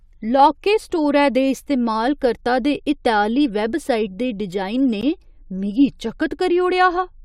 लौह्के स्टोरै दे इस्तेमालकर्ता दे हितै आह्‌ली वैबसाइट दे डिजाइन ने मिगी चकत करी ओड़ेआ हा।